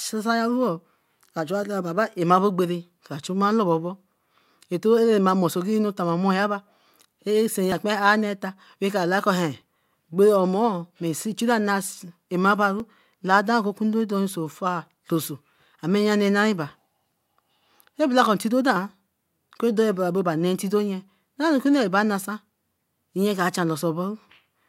falaru oo kra chu ba bae ara ogbere kra chu ma lomoboru, tere nu ma bore kra ayh nee eta be omo emabaru ladai okokundo fae doso. Ameya nqeba. E bra ko ntito doan, oku do eba ka nee ntito nye okuno ba nasa nye ka chanelosoboru.